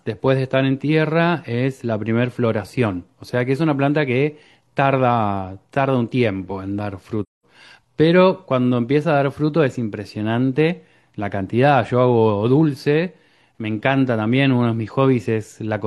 después de estar en tierra, es la primer floración. O sea que es una planta que tarda, tarda un tiempo en dar fruto. Pero cuando empieza a dar fruto es impresionante la cantidad. Yo hago dulce, me encanta también, uno de mis hobbies es la